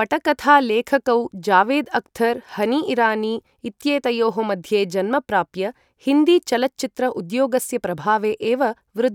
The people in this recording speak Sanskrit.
पटकथालेखकौ जावेद अख्तर हनी इरानी इत्येतयोः मध्ये जन्म प्राप्य हिन्दी चलच्चित्र उद्योगस्य प्रभावे एव